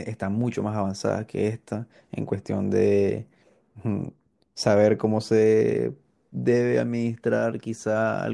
están mucho más avanzadas que esta en cuestión de mm, saber cómo se debe administrar quizá